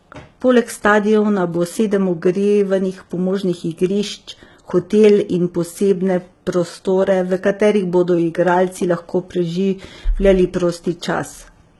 Poleg stadiona bo sedem ogrevanih pomožnih igrišč, hotel in posebne prostore, v katerih bodo igralci lahko preživljali prosti čas.